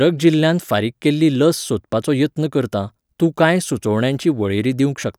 जिल्ल्यांत फारीक केल्ली लस सोदपाचो यत्न करतां, तूं कांय सुचोवण्यांची वळेरी दिवंक शकता?